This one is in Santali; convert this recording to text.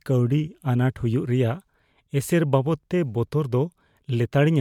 ᱠᱟᱹᱣᱰᱤ ᱟᱱᱟᱴ ᱦᱩᱭᱩᱜ ᱨᱮᱭᱟᱜ ᱮᱥᱮᱨ ᱵᱟᱵᱚᱫᱛᱮ ᱵᱚᱛᱚᱨ ᱫᱚ ᱞᱮᱛᱟᱲᱤᱧ